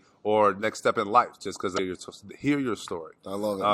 or next step in life, just because hear your hear your story. I love it,